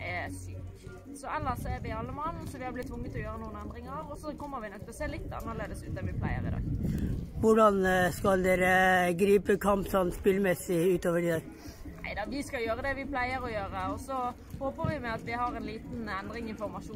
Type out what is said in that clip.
er syk. Så ellers er vi alle mann, så vi har blitt tvunget til å gjøre noen endringer. Og så kommer vi nok til å se litt annerledes ut enn vi pleier i dag. Hvordan skal dere gripe kampene spillmessig utover i dag? da, vi skal gjøre det vi pleier å gjøre. Og så håper vi med at vi har en liten endring i formasjonen,